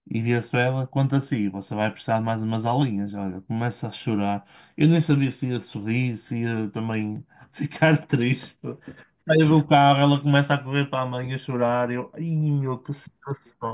E vira-se para ela, conta assim, você vai precisar de mais umas aulinhas. Olha, começa a chorar. Eu nem sabia se ia sorrir, se ia também ficar triste. Saio do carro, ela começa a correr para a mãe a chorar. Eu, ai meu, que situação.